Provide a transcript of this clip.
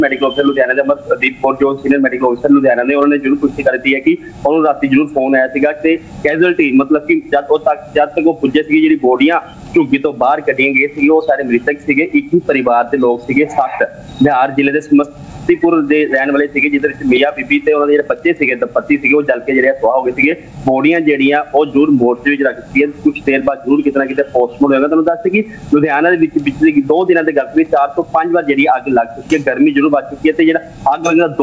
medical ਅਫਸਰ ਲੁਧਿਆਣਾ ਦੇ ਅਮਰਦੀਪ ਕੌਰ ਜੋ ਸੀਨੀਅਰ ਮੈਡੀਕਲ ਅਫਸਰ ਲੁਧਿਆਣਾ ਦੇ ਉਹਨਾਂ ਨੇ ਜਰੂਰ ਪੁਸ਼ਟੀ ਕਰ ਦਿੱਤੀ ਹੈ ਕਿ ਉਹਨੂੰ ਰਾਤੀ ਜਰੂਰ ਫੋਨ ਆਇਆ ਸੀਗਾ ਤੇ ਕੈਜੁਅਲਟੀ ਮਤਲਬ ਕਿ ਜਦ ਉਹ ਤੱਕ ਜਦ ਤੱਕ ਉਹ ਪੁੱਜੇ ਸੀ ਜਿਹੜੀ ਬੋਡੀਆਂ ਝੁੱਗੀ ਤੋਂ ਬਾਹਰ ਕੱਢੀਆਂ ਗਈਆਂ ਸੀ ਉਹ ਸਾਰੇ ਮ੍ਰਿਤਕ ਸੀਗੇ ਇੱਕ ਹੀ ਪਰਿਵਾਰ ਦੇ ਲੋਕ ਸੀਗੇ ਸੱਤ ਦੇ ਆਰ ਜ਼ਿਲ੍ਹੇ ਦੇ ਸਮਸਤ ਬਸਤੀਪੁਰ ਦੇ ਰਹਿਣ ਵਾਲੇ ਸੀਗੇ ਜਿਹਦੇ ਵਿੱਚ ਮੀਆਂ ਬੀਬੀ ਤੇ ਉਹਨਾਂ ਦੇ ਜਿਹੜੇ ਬੱਚੇ ਸੀਗੇ ਦੰਪਤੀ ਸੀਗੇ ਉਹ ਜਲ ਕੇ ਜਿਹੜੇ ਸੁਆਹ ਹੋ ਗਏ ਸੀਗੇ ਬੋੜੀਆਂ ਜਿਹੜੀਆਂ ਉਹ ਜ਼ਰੂਰ ਮੋਰਚੇ ਵਿੱਚ ਰੱਖ ਦਿੱਤੀਆਂ ਕੁਝ ਦੇਰ ਬਾਅਦ ਜ਼ਰੂਰ ਕਿਤਨਾ ਕਿਤੇ ਪੋਸਟਮਾਰਟਮ ਹੋਏਗਾ ਤੁਹਾਨੂੰ ਦੱਸ ਕਿ ਲੁਧਿਆਣਾ ਦੇ ਵਿੱਚ ਪਿਛਲੇ ਦੋ ਦਿਨਾਂ ਦੇ ਗੱਲ ਵਿੱਚ 4 ਤੋਂ 5 ਵਾਰ ਜਿਹੜੀ ਅੱਗ ਲੱਗ ਚੁੱਕੀ ਹੈ ਗਰਮੀ ਜ਼ਰੂਰ ਵੱਧ ਚੁੱਕੀ ਹੈ ਤੇ ਜਿਹੜਾ ਅੱਗ ਲੱਗਣ ਦਾ